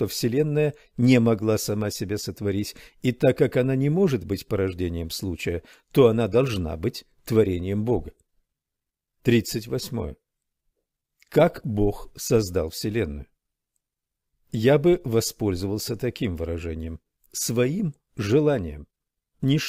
Вселенная не могла сама себя сотворить, и так как она не может быть порождением случая, то она должна быть творением Бога. 38. Как Бог создал Вселенную? Я бы воспользовался таким выражением – своим желанием. Ничто